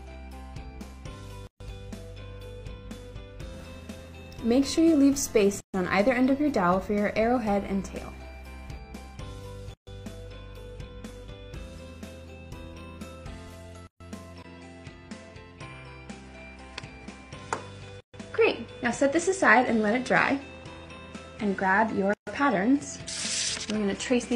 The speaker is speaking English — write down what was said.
Make sure you leave space on either end of your dowel for your arrowhead and tail. Great, now set this aside and let it dry and grab your patterns. We're gonna trace these